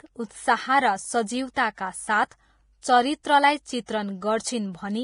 उत्साह र सजीवताका साथ चरित्रलाई चित्रण गर्छिन्'' भनी